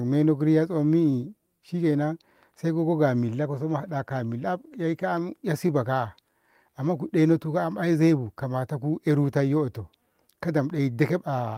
meno ki riyammi shikenan saiko ga milla kosoma hada af eh ka am yasiba ka'a amma ku ɗenotku ka'a ai zaibu kamata ku eh ruta yoto karmu ɗe dagaɓa